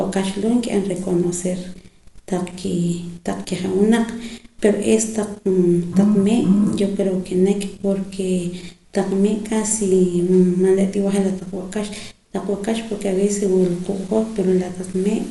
waakax loo' nki'an reconocer taq kijawinaq pero este taq mee yo creo ke nek' porke taq mee' casi man re' ta igual je' taq waakax taq waakax porke aveces wula quu' hoj pero la taq mee'